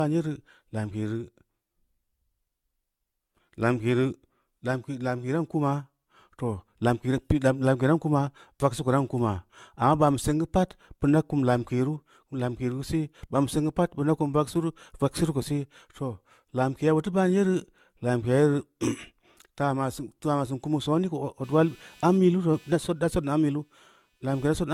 ban yeru lamkerulamkeru-lamkeru tun kuma toh lamkeru tun kuma vaksu ko dan kuma amma banni seŋgu paát bu abda kum lamkeru-lamkeru, vaksuwa ko sé banu seŋgu paátt nda kum vakswu, vakswu ko sé toh lamkeyu o tu baan yeru lamkeyu yeru ta masun ta masun kumu sone ku ot wal am yiluúru